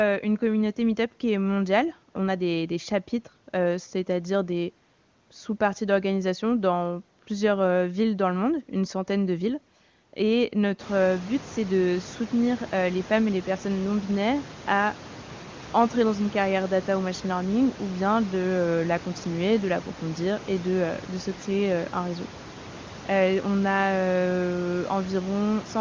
euh, une communauté Meetup qui est mondiale. On a des, chapitres, euh, c'est-à-dire des sous-parties d'organisation dans plusieurs villes dans le monde, une centaine de villes. Et notre but, c'est de soutenir les femmes et les personnes non binaires à entrer dans une carrière data ou machine learning ou bien de la continuer, de l'approfondir et de se créer un réseau. Euh, on a euh, environ 100